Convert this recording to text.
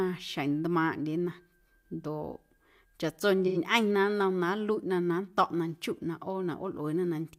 xjeⁿntmaaⁿꞌndyena ndoꞌ chaꞌtsondyeñꞌeⁿna nnom na nluiꞌna na nnto̱ꞌna nchuꞌ na ꞌoona ꞌoolꞌueena nantquie